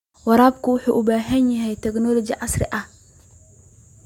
Waraabku wuxuu u baahan yahay tignoolajiyada casriga ah.